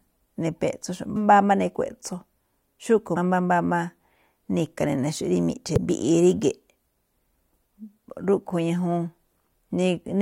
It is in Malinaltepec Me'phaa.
nipeꞌtsóxo̱ꞌ mbámbáa máꞌ nikueꞌtso. Xúꞌkhue̱n má mbámbáa má ni̱ka̱ ne̱nexo̱ꞌ rí mbiꞌi ríge̱ꞌ, rúꞌkhue̱n ñajuun,